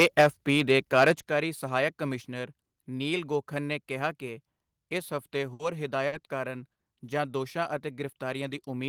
F P ਦੇ ਕਾਰਜਕਾਰੀ ਸਹਾਇਕ ਕਮਿਸ਼ਨਰ ਨੀਲ ਗੌਘਨ ਨੇ ਕਿਹਾ ਕਿ ਇਸ ਹਫ਼ਤੇ ਹੋਰ ਹਿਦਾਇਤ ਕਾਰਨ ਜਾਂ ਦੋਸ਼ਾਂ ਅਤੇ ਗ੍ਰਿਫਤਾਰੀਆਂ ਦੀ ਉਮੀਦ